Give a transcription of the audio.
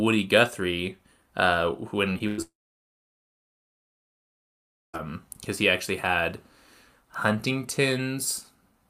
Woody Guthrie uh, when he was um, he actually had Huntington's